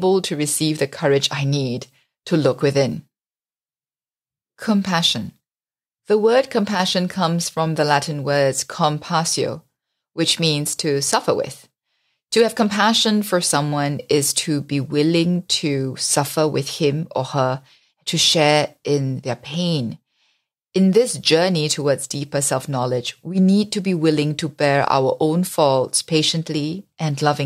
able to receive the courage I need to look within. Compassion. The word compassion comes from the Latin words compassio, which means to suffer with. To have compassion for someone is to be willing to suffer with him or her to share in their pain. In this journey towards deeper self knowledge, we need to be willing to bear our own faults patiently and